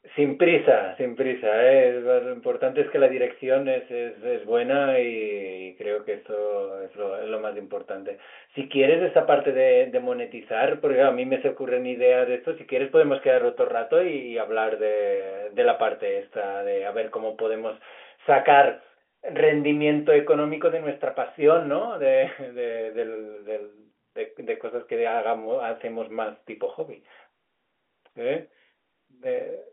Sin prisa, sin prisa, ¿eh? Lo importante es que la dirección es, es- es buena y, creo que esto es lo, es lo más importante. Si quieres esta parte de, de monetizar, porque claro, a mí me se ocurren ideas de esto, si quieres podemos quedar otro rato y, y hablar de, de la parte esta, de a ver cómo podemos sacar rendimiento económico de nuestra pasión, ¿no? De, de, del- del- de- de cosas que hagamos, hacemos más tipo hobby. ¿sí? De-